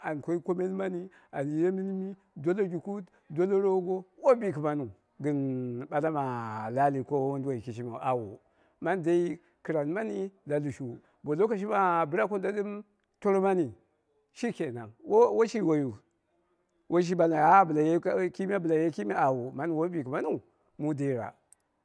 an koi komen mani dole jukut, dole rogo woi bikimani woi bikimaniu gɨn ɓala ma la ali ko wonduwoi kishimiu auwo mani dei kɨran mani la lushu ki ma bɨrakondo ɗɨm tomo mani, shi kenan wo woi shi woiyu woishi ah bɨla ye kime bɨla ye kime auo woi bikimaniu mu dera,